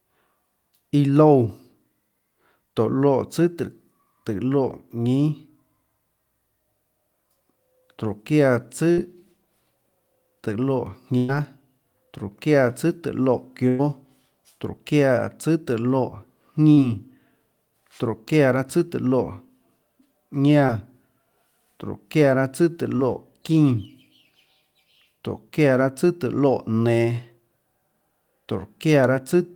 Iã loúã, tóhå loè tsùà tóhå loè nínâ, tórå çiáã tsùâ tóå loè jñánâ, tórå çiáã tsùâ tóå loè çióâ, tórå çiáã tsùâ tóå loè jñínã, tórå çiáã tsùâ tóå loè ñánã, tórå çiáã tsùâ tóå loè çínã, tórå çiáã tsùâ tóå loè nenå, tórå çiáã tsùâ